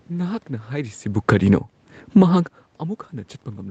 ꯅꯍꯥꯛꯅ ꯍꯥꯏꯔꯤꯁꯤꯕꯨ ꯀꯔꯤꯅꯣ? ꯃꯍꯥꯛ ꯑꯃꯨꯛ ꯍꯟꯅ ꯆꯠꯄ